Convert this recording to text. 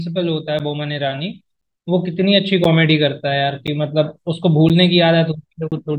principal होता है बोमन ईरानी वो कितनी अच्छी कॉमेडी करता है यार कि मतलब उसको भूलने की आदत होती है वो थोड़ी